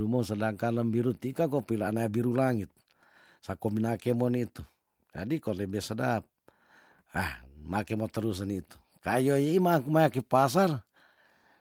mo sedang kalem biru ti kang ko pilaanaya biru langit sako mina kemo nitu jadi ko lebe sedap hah make mo telu seni tu kayo yi maak maki paser